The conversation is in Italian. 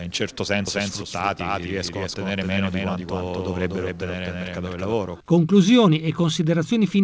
in certo senso sfruttati, riescono a ottenere meno di quanto dovrebbero ottenere nel mercato del lavoro. Conclusioni e considerazioni